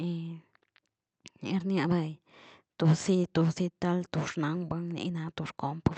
ne- nernia bay tosi tosital wxnanonlina to xkomp,